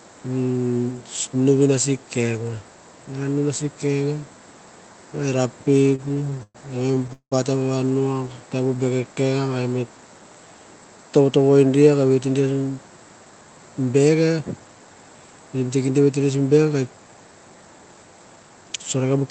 gei nge sorokia mi